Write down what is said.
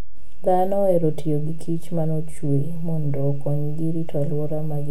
Dhano ohero tiyo gi kich ma nochue mondo okonygi rito alwora ma